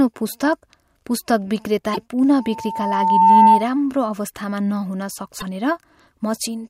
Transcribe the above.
पुस्तक पुस्तक विक्रेताले पुनः बिक्रीका लागि लिने राम्रो अवस्थामा नहुन सक्छ भनेर म